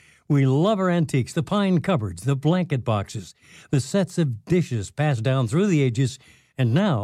We love our antiques, the pine cupboards, the blanket boxes, the sets of dishes passed down through the ages, and now,